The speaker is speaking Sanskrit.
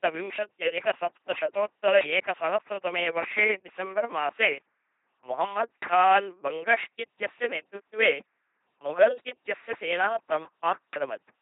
अष्टविंशत्यधिकसप्तशतोत्तरएकसहस्रतमे वर्षे डिसेम्बर्मासे मुहम्मद् खान् बङ्गश् इत्यस्य नेतृत्वे मुगल् इत्यस्य सेना तम् आक्रामत्,